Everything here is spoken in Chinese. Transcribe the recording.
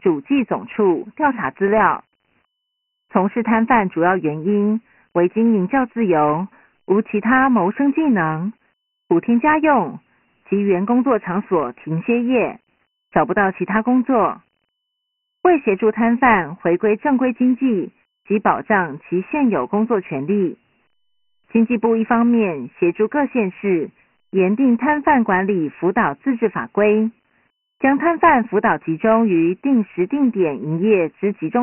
主计总处）调查资料，从事摊贩主要原因为经营较自由。无其他谋生技能，补贴家用及原工作场所停歇业，找不到其他工作。为协助摊贩回归正规经济及保障其现有工作权利，经济部一方面协助各县市严定摊贩管理辅导自治法规，将摊贩辅导集中于定时定点营业之集中